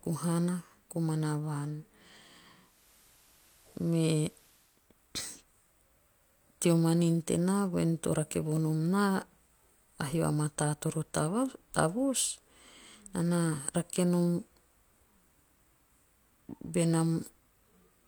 haana komana vaan. Me teo manin tenaa vvoen to rake vonom